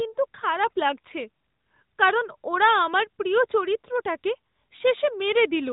কিন্তু খারাপ লাগছে কারণ ওরা আমার প্রিয় চরিত্রটাকে শেষে মেরে দিলো।